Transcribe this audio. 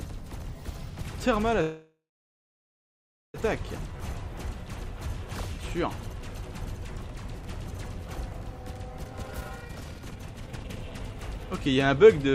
thermal Attack sûr. Ok, il y a un bug de,